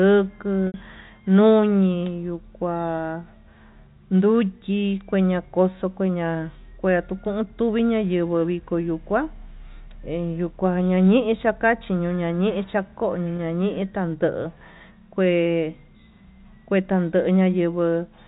xunduku ñuñi yuu kua nduchí, kueña koxo kueña kuaña tukun kueña ña'a yenguo vii kuyukua iin kukaña ñixa'a kachi kuña ñixa'a kuchi koñañixa nduu he kuntando ñayenguó